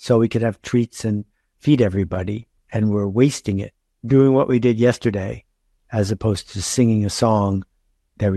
so we could have treats and feed everybody and we're wasting it doing what we did yesterday as opposed to singing a song that